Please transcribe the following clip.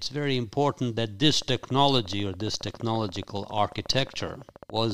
very important that this technology or this technological architecture was